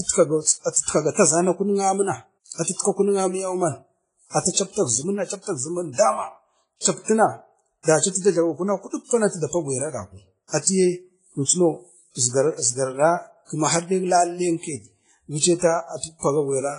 gabaga tazen a kuna amnma, atitka tajen nakunun amiyau atu captak zimin atu captak zimin dama captuna daci atu jlawu kunan kuduppa matu da dapi agwera agaku atiye imcimo ezgar ezagirrra dek lallen ke wuce atu paga agwera